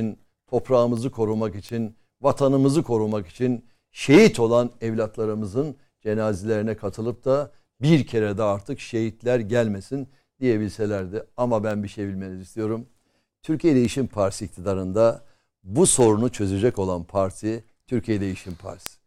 toprağımızı korumak için, vatanımızı korumak için şehit olan evlatlarımızın cenazelerine katılıp da bir kere de artık şehitler gelmesin diyebilselerdi. Ama ben bir şey bilmenizi istiyorum. Türkiye Değişim Partisi iktidarında bu sorunu çözecek olan parti Türkiye Değişim Partisi.